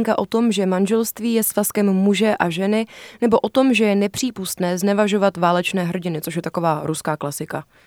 o tom, že manželství je svazkem muže a ženy, nebo o tom, že je nepřípustné znevažovat válečné hrdiny, což je taková ruská klasika.